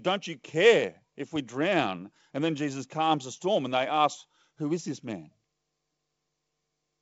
don't you care if we drown? And then Jesus calms the storm and they ask, Who is this man?